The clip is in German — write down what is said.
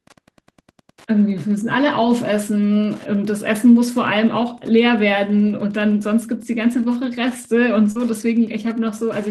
Irgendwie, wir müssen alle aufessen und das Essen muss vor allem auch leer werden und dann sonst gibt es die ganze Woche Reste und so. Deswegen, ich habe noch so, also